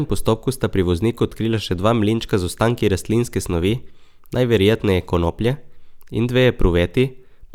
postopku sta pri vozniku odkrila še dva mlinčka z ostanki rastlinske snovi, najverjetneje konoplje, in dve epruveti,